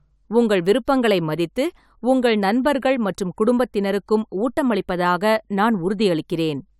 உங்கள் விருப்பங்களை மதித்து, உங்கள் நண்பர்கள் மற்றும் குடும்பத்தினருக்கும் ஊட்டமளிப்பதாக நான் உறுதியளிக்கிறேன்.